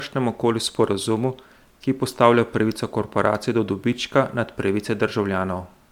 kakršnemukoli sporazumu, ki postavlja pravico korporacij do dobička nad pravice državljanov.